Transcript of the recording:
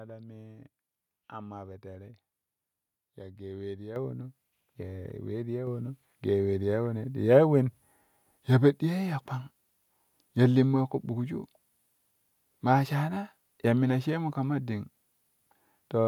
ta meye amma po terei ya gee wee ti ya wono gee wee ti ya wono gee wee ti ya wono ti yai wen? Ya po ɗiyoi ya kpang ya limmo ƙuɓukju maa shana ya mina sheemu kama ɗing to